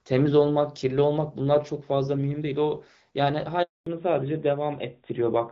temiz olmak, kirli olmak bunlar çok fazla mühim değil. O yani hayatını sadece devam ettiriyor